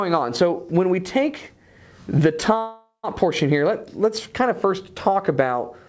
going on. So when we take the top portion here, let, let's kind of first talk about